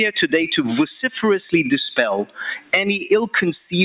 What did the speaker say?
today to vociferously dispel any ill-conceived